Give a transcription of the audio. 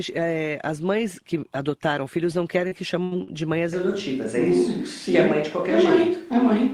é, as mães que adotaram filhos não querem que chamam de mães adotivas, é hum, isso? Sim. Que é mãe de qualquer é mãe, jeito. É mãe.